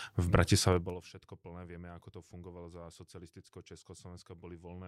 V Bratislave bolo všetko plné, vieme, ako to fungovalo za socialistického Československo. boli voľné